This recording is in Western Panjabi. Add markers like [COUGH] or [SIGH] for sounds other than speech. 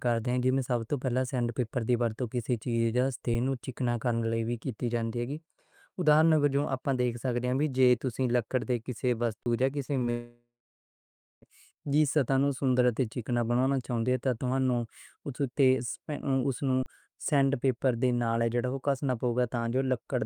کردے ہیں جس وچ سب توں پہلا سینٹ پیپر دی ورتوں کسے چیز نوں چکنا کرن لئی کیتی جاندی اے، مثلاً جدوں تسی لکڑ دے وچ آپ دیکھ سکدے ہو، جے تسی لکڑ دی بنائی گئی وستو جیویں میز، دی سطح نوں سندر تے چکنا بناؤنا چوندے ہو تے توہاڈے نوں [HESITATION] اوہ دے سینٹ پیپر نال جیہڑی